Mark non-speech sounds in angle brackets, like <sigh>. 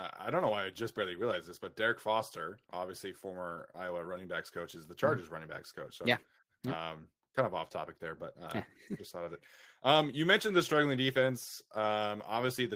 I don't know why I just barely realized this, but Derek Foster, obviously former Iowa running backs coach, is the mm-hmm. Chargers mm-hmm. running backs coach. So, yeah. Um, kind of off topic there, but uh, <laughs> just thought of it. Um, you mentioned the struggling defense. Um, obviously, the